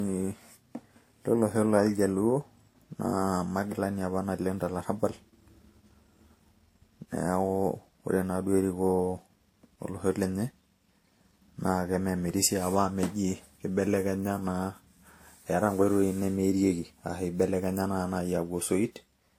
lolosho loljaluo, na magilani apa naleng' tolarrabal. Neeku ore naduo erikoo olosho lenye, naa kememiri si apa amu meji kibelekenya naa eeta nkoitoi nemeerieki, ah kibelekenya na nai aaku osoit